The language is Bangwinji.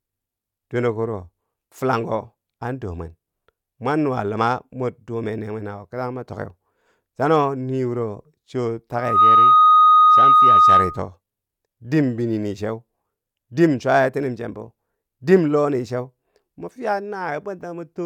dwene ko wuro filangko an do mwen, mwan nuwa luma mor dume nee mwe nawo kichang ma tokkeu cha no, nii wuro choo take cheri cha fiya charito dim binini cheu, diim chwaye tinim chembo, dim lohni cheu. mo fiya nawiye bwen ta mo to-